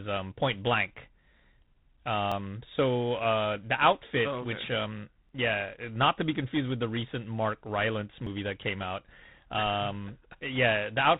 um, Point Blank. Um, so uh, the outfit, oh, okay. which um, yeah, not to be confused with the recent Mark Rylance movie that came out. Um, yeah, The Outfit